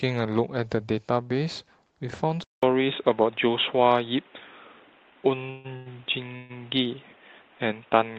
A Look At The Database We found stories about Joshua Ip Oon Jin Gee and Tan Kian